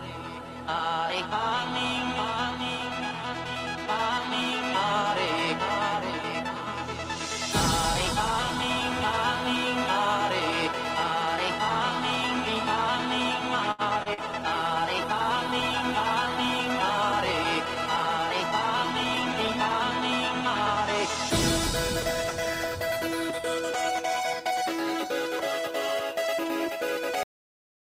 are